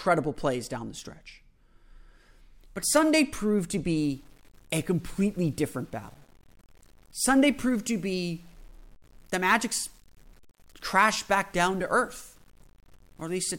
incredible plays down the stretch. But Sunday proved to be a completely different battle. Sunday proved to be the Magic's crash back down to earth, or at least it